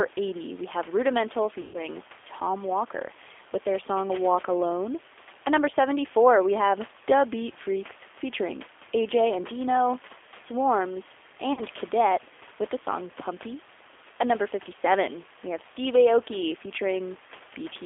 80, we have Rudimental featuring Tom Walker with their song Walk Alone. At number 74, we have Da Beatfreakz featuring AJ and Dino, Swarmz, and Cadet with the song Pumpy. At number 57, we have Steve Aoki featuring